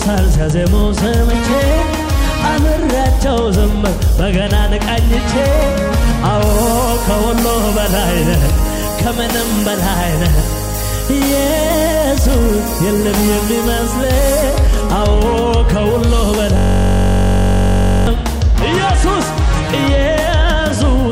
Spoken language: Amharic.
ሲያዜሙ ሰምቼ አምራቸው ዝም በገና ንቃኝቼ አዎ ከወሎ በላይ ነህ ከምንም በላይ ነህ ኢየሱስ የለም የሚመስልህ አዎ ከሁሉ በላይ ኢየሱስ ኢየሱስ